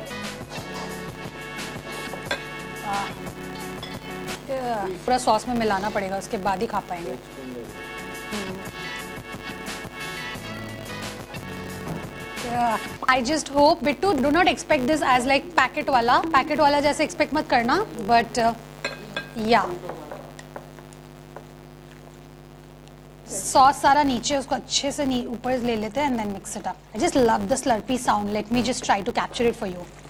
पूरा सॉस में मिलाना पड़ेगा उसके बाद ही खा पाएंगे I just hope Bittu do not expect this as like packet वाला पैकेट वाला जैसे एक्सपेक्ट मत करना बट या सॉस सारा नीचे उसको अच्छे से ऊपर ले लेते हैं and then mix it up I just love the slurpy sound let me just try to capture it for you